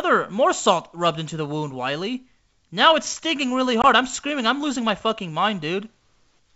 Another more salt rubbed into the wound, Wiley. Now it's stinging really hard. I'm screaming. I'm losing my fucking mind, dude.